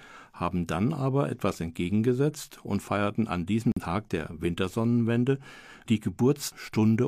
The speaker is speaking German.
haben dann aber etwas entgegengesetzt und feierten an diesem Tag der Wintersonnenwende die Geburtsstunde